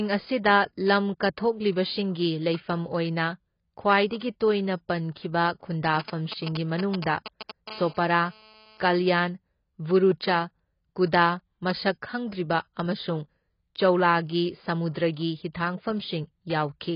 ꯑꯁꯤꯗ ꯂꯝ ꯀꯠꯊꯣꯛꯂꯤꯕꯁꯤꯡꯒꯤ ꯂꯩꯐꯝ ꯑꯣꯏꯅ ꯈ꯭ꯋꯥꯏꯗꯒꯤ ꯇꯣꯏꯅ ꯄꯟꯈꯤꯕ ꯈꯨꯟꯗꯥꯐꯝꯁꯤꯡꯒꯤ ꯃꯅꯨꯡꯗ ꯁꯣꯄꯥꯔꯥ, ꯀꯜꯌꯥꯟ, ꯚꯥꯔꯨꯆ, ꯀꯨꯗꯥ ꯃꯁꯛ ꯈꯪꯗ꯭ꯔꯤꯕ ꯑꯃꯁꯨꯡ ꯆꯧꯂꯒꯤ ꯁꯃꯨꯗ꯭ꯔꯒꯤ ꯍꯤꯊꯥꯡꯐꯝꯁꯤꯡ ꯌꯥꯎꯈꯤ꯫